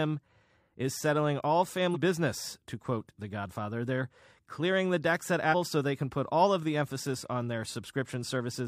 Tim is settling all family business, to quote The Godfather. They're clearing the decks at Apple so they can put all of the emphasis on their subscription services